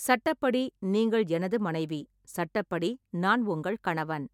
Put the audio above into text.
சட்டப்படி நீங்கள் எனது மனைவி, சட்டப்படி நான் உங்கள் கணவன்.